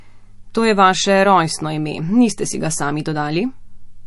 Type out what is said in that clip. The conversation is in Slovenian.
To je vaše rojstno ime, niste si ga sami dodali?